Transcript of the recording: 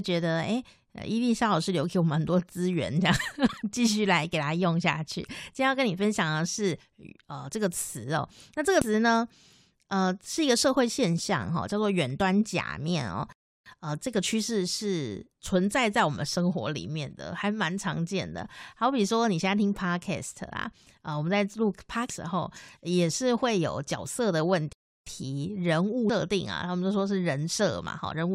觉得，哎，伊丽莎老师留给我很多资源，这样 继续来给大家用下去。今天要跟你分享的是，呃，这个词哦，那这个词呢，呃，是一个社会现象哈，叫做“远端假面”哦。呃，这个趋势是存在在我们生活里面的，还蛮常见的。好比说，你现在听 Podcast 啦，啊，我们在录 Podcast 时候，也是会有角色的问题、人物设定啊，他们都说是人设嘛，好，人物